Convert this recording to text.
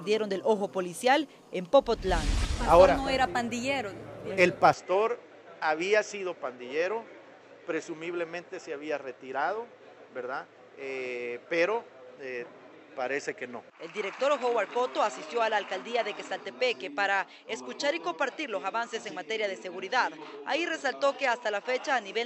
perdieron del ojo policial en Popotlán. Ahora, no era pandillero. El pastor había sido pandillero, presumiblemente se había retirado, ¿verdad? Eh, pero eh, parece que no. El director Howard Coto asistió a la alcaldía de Quesaltepeque para escuchar y compartir los avances en materia de seguridad. Ahí resaltó que hasta la fecha a nivel